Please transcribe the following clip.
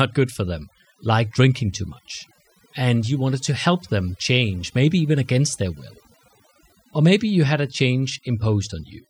not good for them, like drinking too much. And you wanted to help them change, maybe even against their will. Or maybe you had a change imposed on you.